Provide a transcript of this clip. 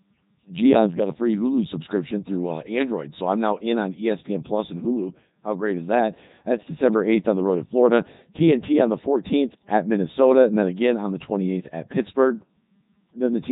Gion's got a free Hulu subscription through uh, Android, so I'm now in on ESPN Plus and Hulu. How great is that? That's December 8th on the road at Florida, TNT on the 14th at Minnesota, and then again on the 28th at Pittsburgh. Then the